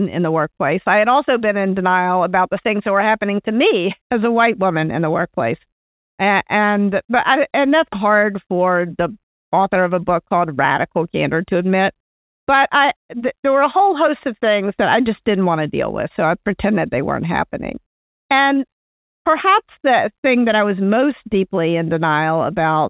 in the workplace, I had also been in denial about the things that were happening to me as a white woman in the workplace. And, but I, and that's hard for the author of a book called Radical Candor to admit. But I th- there were a whole host of things that I just didn't want to deal with, so I pretended they weren't happening. And perhaps the thing that I was most deeply in denial about